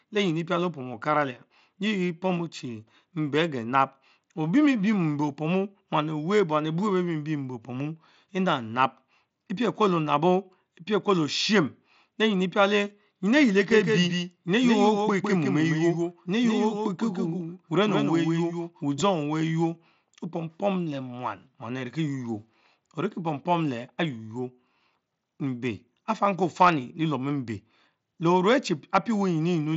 lehmym Okars lehtizie e epomu chi mbe els geh nato Obiemibies mbe opomy Ambian muan, puan ebue beh biem biem mbe opomu enabnab, epickuel le onabo, epieknel le oshime, nyin exie lekebie nyin eyie akpe ke mom ayush, aft nym exie okpe ke wuren oweh ayuoh, wudzong oweh ayouh opom pom le miran, anekie quoquo, Orikie pom pomleh ayno yuor, mbe afanng kwe fanni leuuom embe leruechie apieweh nyinumyinnuu